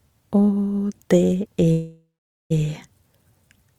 Og det er